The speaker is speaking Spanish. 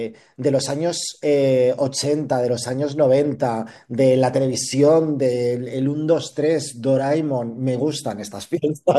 de los años eh, 80, de los años 90, de la televisión, del el 1, 2, 3, Doraemon. Me gustan estas fiestas